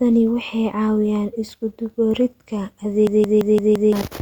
waxay caawiyaan isku-dubbaridka adeegyada caafimaadka.